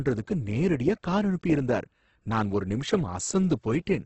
பண்றதுக்கு நேரடியா கார் அனுப்பியிருந்தார், நான் ஒரு நிமிஷம் அசந்து போயிட்டேன்.